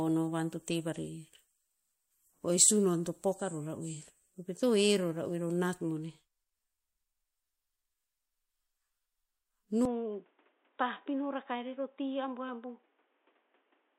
novan to te varer. O e sunon to pok aro ra'oer. I to he ro ra'oer o nat boneh. Nung tah pino rakah irer o ti abuabuh.